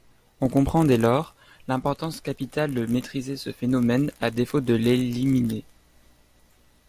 On comprend dès lors l'importance capitale de maîtriser ce phénomène à défaut de l'éliminer.